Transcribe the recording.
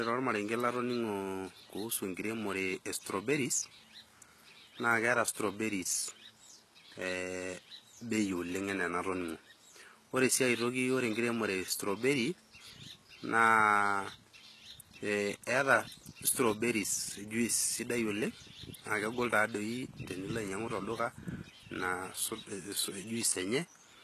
taa ormarenke latoningo kuhusu enkiremore e strawberries , naa keta strawberries bei oleng enaa enatoningo . Ore si ae toki ore enkiremore e strawberry naa eeta strawberry juice sidai oleng naa kegol taa doi tenilo ainyiangu tolduka ina juice enye